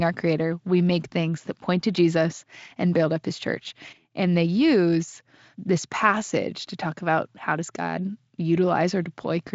our creator. We make things that point to Jesus and build up his church. And they use this passage to talk about how does God utilize or deploy